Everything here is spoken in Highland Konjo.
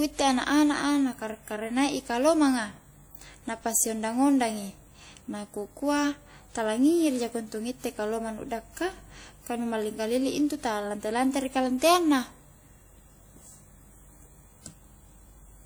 utte anak-anak a, na kare'na-karenai i kalomanga, na pasi ondang-ondangi, na ku kua tala ngingiri jako intu ngittei kalomang nu dakka, ka nu malling kalili intu tala lante-lante ri kalanteang na